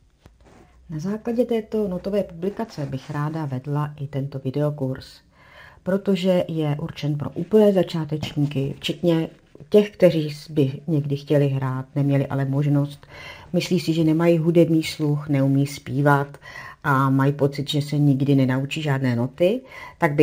Na základě této notové publikace bych ráda vedla i tento videokurs, protože je určen pro úplné začátečníky, včetně těch, kteří by někdy chtěli hrát, neměli ale možnost, myslí si, že nemají hudební sluch, neumí zpívat a mají pocit, že se nikdy nenaučí žádné noty, tak